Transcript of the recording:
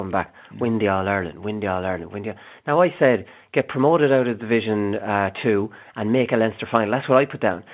coming back. Mm. Win the All Ireland, win the All Ireland, win the. Now I said, get promoted out of Division uh, Two and make a Leinster final. That's what I put down.